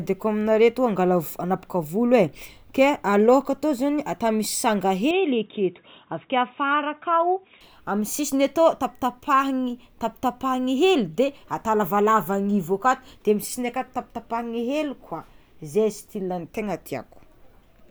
diako aminare atô angal- anapaka volo e, ke alohako atô zany atao misy sanga hely aketo avike afara akao amin'ny sisiny aka tapitapahiny hely de atao lavalava amy niveau akato de amy sisiny akato tapitapahiny hely koa ze styla tegna tiàko.